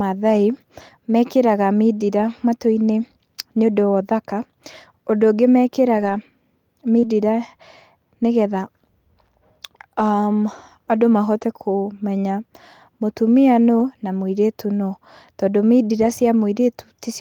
mathai mekĩraga mindira matũ-inĩ nĩ ũndũ wa ũthaka, ũndũ ũngĩ mekĩraga mindira nĩgetha andũ mahote kũmenya mũtumia nũ na mũirĩtu nũ, tondũ mindira cia mũirĩtu ti